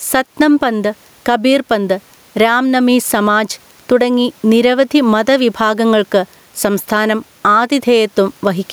സത്നംപന്ത്, കബീർപന്ത്, രാംനമി സമാജ് തുടങ്ങി നിരവധി മതവിഭാഗങ്ങൾക്ക് സംസ്ഥാനം ആതിഥേയത്വം വഹിക്കുന്നു.